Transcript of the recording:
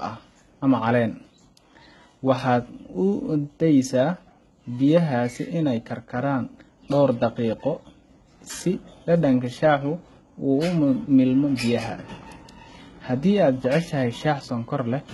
ah ama caleen. Waxaad u daysaa biyahaas inay karkaraan dhowr daqiiqo si dhadhanka shaahu uu ugu milmo biyaha. Haddii aad jeceshahay shaah sonkor leh,